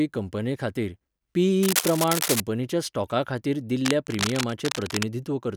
कंपनेखातीर, P., प्रमाण कंपनीच्या स्टॉका खातीर दिल्ल्या प्रिमियमाचें प्रतिनिधित्व